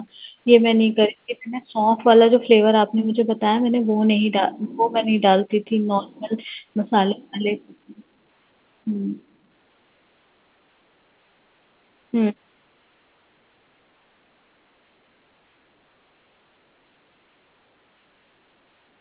ये मैं नहीं कर रही थी मैंने सौंफ वाला जो फ्लेवर आपने मुझे बताया मैंने वो नहीं डाल वो मैं नहीं डालती थी नॉर्मल मसाले वाले हम्म हम्म,